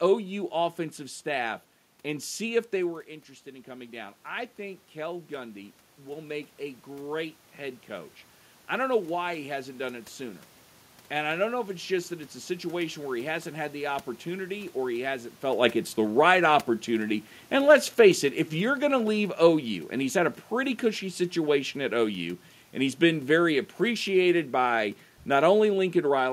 OU offensive staff and see if they were interested in coming down. I think Cale Gundy will make a great head coach. I don't know why he hasn't done it sooner. And I don't know if it's just that it's a situation where he hasn't had the opportunity or he hasn't felt like it's the right opportunity. And let's face it, if you're going to leave OU, and he's had a pretty cushy situation at OU, and he's been very appreciated by not only Lincoln Riley,